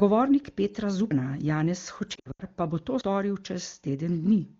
Zagovornik Petra Zupana Janez Hočevar pa bo to storil čez teden dni.